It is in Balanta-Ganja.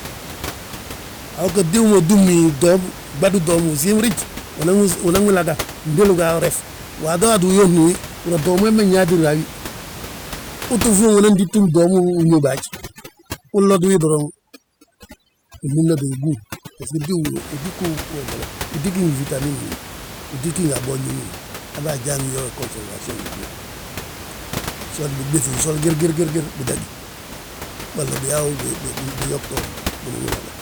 tíw ma utúmni toom, uɓadi toom usiiwrij, unan wi laga fndéli ga wi ref. Waato waati uyísni wi, húri yaa toom wembe nyaatirre a wi, uu tti fuuŋ unan titúm uñóbe haj. Unloti wi doroŋ wi nnúmnati gúw, bbasgo tíw wi tigí wi tígi uwéntele, wi tigi ngi witamin wi ma, wi tigí ngi a bboonji wi ma. Habe ajaa ngi yo yaa gonserfasiyon willi súwat biɓéŧi usoli gir, gir, gir bidagí, walla biyaawi biyog toom binanwi laga